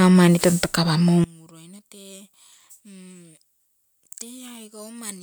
mau mani tontokapamo un-uruino. Tee aisou mani